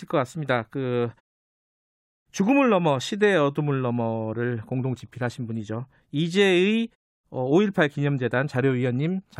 것 같습니다. 그 죽음을 넘어 시대의 어둠을 넘어를 공동 집필하신 분이죠. 이재의 5.18 어, 기념재단 자료위원님